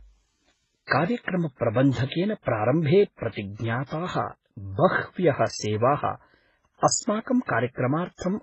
कार्यक्रमप्रबन्धकेन प्रारम्भे प्रतिज्ञाताः बह्व्यः सेवाः अस्माकं कार्यक्रमार्थं